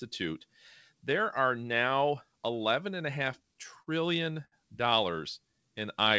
Institute, there are now $11.5 trillion in